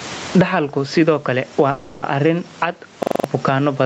Dhaxalku sidoo kale waa arrin cad bukaanno